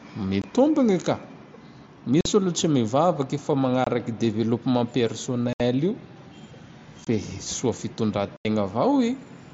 Mitombigne ka! Misy olo tsy mivavake fa magnaraky Developement Personel io, fehe soa fitondrategna avao i.